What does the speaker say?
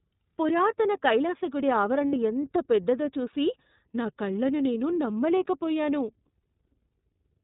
పురాతన కైలాస గుడి ఆవరణ ఎంత పెద్దదో చూసి నా కళ్ళను నేను నమ్మలేకపోయాను.